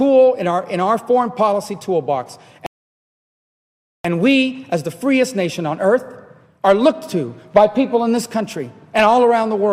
tool in our, in our foreign policy toolbox, and we, as the freest nation on earth, are looked to by people in this country and all around the